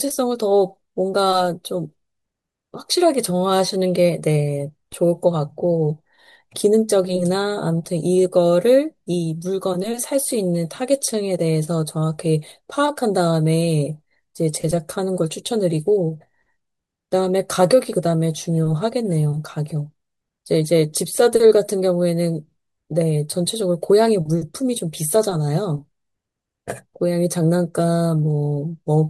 정체성을 더 뭔가 좀 확실하게 정하시는 게, 네, 좋을 것 같고, 기능적이나 아무튼 이거를, 이 물건을 살 수 있는 타겟층에 대해서 정확히 파악한 다음에 이제 제작하는 걸 추천드리고, 그다음에 가격이 그다음에 중요하겠네요. 가격. 이제 이제 집사들 같은 경우에는 네, 전체적으로 고양이 물품이 좀 비싸잖아요. 고양이 장난감, 뭐